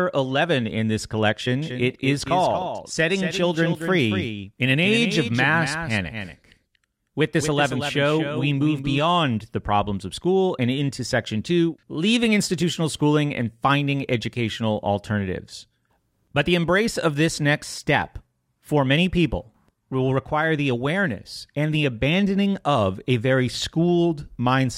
11 in this collection. It is called Setting Children Free in an Age of Mass Panic. With this 11th show, we move beyond the problems of school and into section two, leaving institutional schooling and finding educational alternatives. But the embrace of this next step for many people will require the awareness and the abandoning of a very schooled